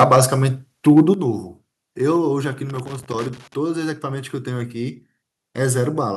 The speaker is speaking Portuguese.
basicamente tudo novo. Eu hoje aqui no meu consultório, todos os equipamentos que eu tenho aqui é zero bala.